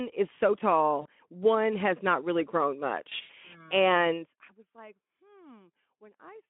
is so tall, one has not really grown much. Mm. And I was like, hmm, when I